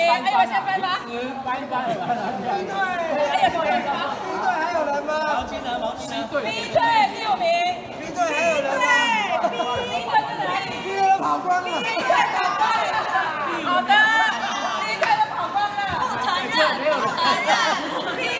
还有人吗？十班班，B 队，还有人吗？B 队还有人吗？黄金和黄金，C 队，B 队第五名，B 队还有人吗毛巾和毛巾 c b 队第五名 b 队还有人吗 b 队在哪里？B 队都跑光了，B 队跑光了。